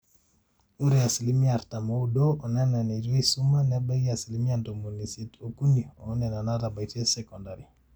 ore asilimia artam ooudo oonena neitu eisuma nebaiki asilimia ntomoni isiet ookuni oonena naatabaitie seokondari